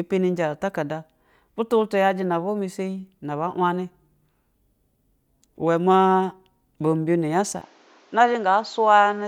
pɛnajɛ an takada, butu butu ya jɛ na bwa masayi na ba uani, i wɛ ma mbiyono nyasa, ngnyanɛ